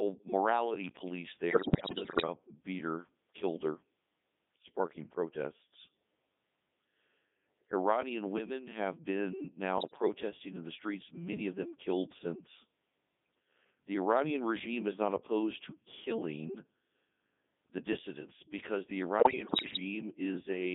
morality police there rounded her up, beat her, killed her, sparking protests. Iranian women have been now protesting in the streets, many of them killed since. The Iranian regime is not opposed to killing the dissidents because the Iranian regime is a